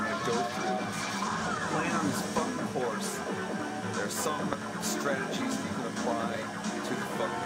gonna go through, playing on this fucking course, some strategies you can apply to the fucking